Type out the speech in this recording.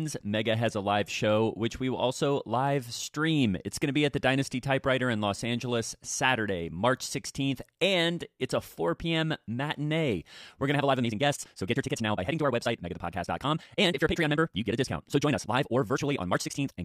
Mega has a live show, which we will also live stream. It's going to be at the Dynasty Typewriter in Los Angeles Saturday, March 16th, and it's a 4 p.m. matinee. We're going to have a lot of amazing guests, so get your tickets now by heading to our website, megathepodcast.com. And if you're a Patreon member, you get a discount. So join us live or virtually on March 16th and